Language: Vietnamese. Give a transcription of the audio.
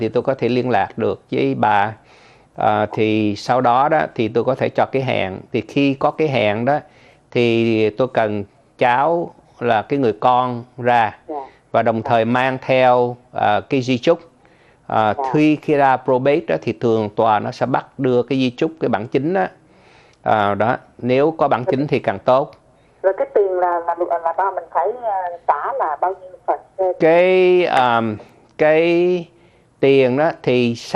thì tôi có thể liên lạc được với bà à, thì sau đó đó thì tôi có thể cho cái hẹn thì khi có cái hẹn đó thì tôi cần cháu là cái người con ra dạ. và đồng thời mang theo à, cái di chúc à, khi khi ra probate đó thì thường tòa nó sẽ bắt đưa cái di chúc cái bản chính đó à, đó nếu có bản chính thì càng tốt rồi cái tiền là là là ba mình phải trả là bao nhiêu phần cái um, cái tiền đó thì